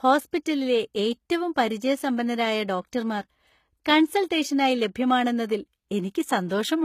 ഹോസ്പിറ്റലിലെ ഏറ്റവും പരിചയസമ്പന്നരായ ഡോക്ടർമാർ കൺസൾട്ടേഷനായി ലഭ്യമാണെന്നതിൽ എനിക്ക് സന്തോഷമുണ്ട്.